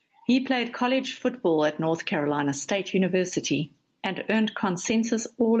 He played college football at North Carolina State University, and earned consensus